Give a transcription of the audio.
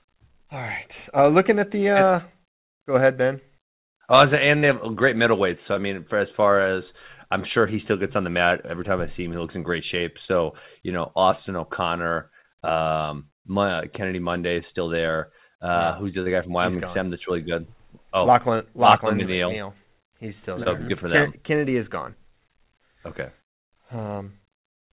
All right. Uh, looking at the. Uh, and, go ahead, Ben. Oh, and they have great middleweight. So, I mean, for as far as I'm sure he still gets on the mat every time I see him, he looks in great shape. So, you know, Austin O'Connor, um, Kennedy Monday is still there. Uh, yeah. Who's the other guy from Wyoming? Sam, that's really good. Oh, Lachlan, Lachlan, Lachlan McNeil. McNeil. He's still so there. Good for them. Kennedy is gone. Okay. Um.